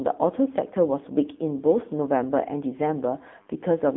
the auto sector was weak in both November and December because of